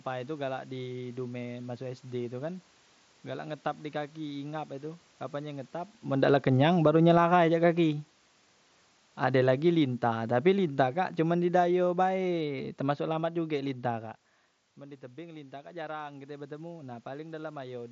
empai tu galak di dumeh masuk sd tu kan galak ngetap di kaki inggap he tu, kapan ye ngetap men la kenyang baru nye lahai injak kaki ade lagi lintah tapi lintah kak cuman di dayo bae temasuk lambat juge lintah kak, men di tebing lintah kak jarang kite betemu nah paling dalam ayo